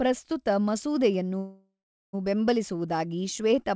ಪ್ರಸ್ತುತ ಮಸೂದೆಯನ್ನು ಬೆಂಬಲಿಸುವುದಾಗಿ ಶ್ವೇತಭವನ